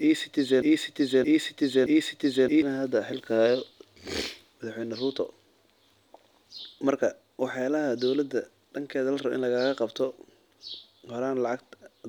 weynaha hada xilka hayo , madaxweyna Ruto. Marka waxyalaha danka dowlada larawo in lagalaqabyo horan lacagta